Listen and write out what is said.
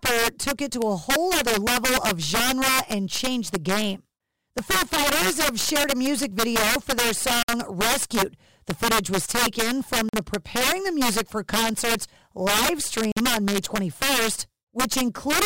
took it to a whole other level of genre and changed the game. The Foo Fighters have shared a music video for their song Rescued. The footage was taken from the Preparing the Music for Concerts live stream on May 21st which included